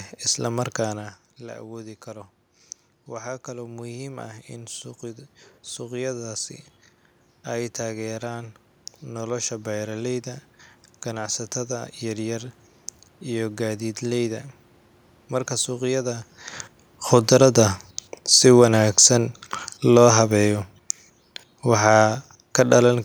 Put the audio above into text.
isla markaana la awoodi karo. Waxaa kaloo muhiim ah in suuqyadaasi ay taageeraan nolosha beeraleyda, ganacsatada yar yar, iyo gaadiidleyda. Marka suuqyada khudradda si wanaagsan loo habeeyo, waxaa ka dhalan